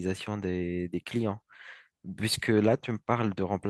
des, des clients. Puisque là, tu me parles de